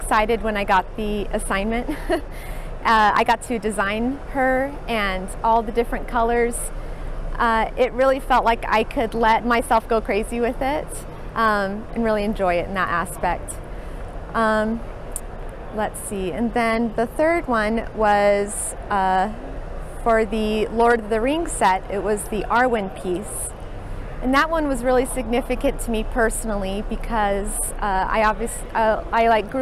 excited when I got the assignment. uh, I got to design her and all the different colors. Uh, it really felt like I could let myself go crazy with it um, and really enjoy it in that aspect. Um, let's see, and then the third one was uh, for the Lord of the Rings set, it was the Arwen piece. And that one was really significant to me personally because uh, I obviously uh, I like grew